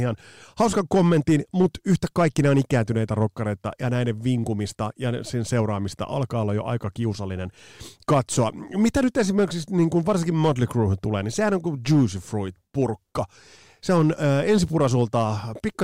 ihan hauskan kommentin, mutta yhtä kaikki nämä on ikääntyneitä rokkareita ja näiden vinkumista ja sen seuraamista alkaa olla jo aika kiusallinen katsoa. Mitä nyt esimerkiksi niin kuin varsinkin Motley Crue tulee, niin sehän on kuin Juicy Fruit purkka se on ö, ensipurasulta pikkasen